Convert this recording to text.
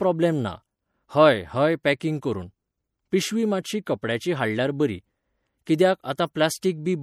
problem ना. हय, हय packing करून. पिशवी मातशी कपड्याची हाडल्यार बरी. कित्याक, आतां प्लास्टीक बी